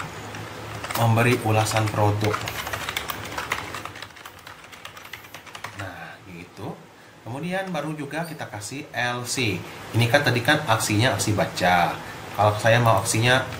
memberi ulasan produk itu. Kemudian baru juga kita kasih LC. Ini kan tadi kan aksinya aksi baca. Kalau saya mau aksinya